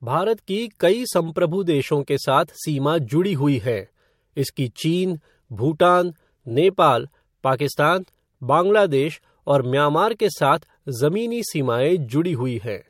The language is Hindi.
भारत की कई संप्रभु देशों के साथ सीमा जुड़ी हुई हैं, इसकी चीन, भूटान, नेपाल, पाकिस्तान, बांग्लादेश और म्यांमार के साथ जमीनी सीमाएं जुड़ी हुई हैं।